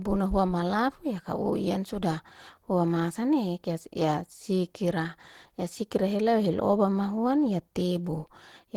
abuna hua malafu ya ka u soda hue maasani. Kias eyas sikira, ya sikira heloi. Heloi ubama huan, ya tebu. Ya